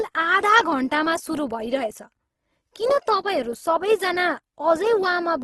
आधा घन्टामा सुरु भइरहेछ। किन तपाईँहरू सबैजना अझै वार्म अप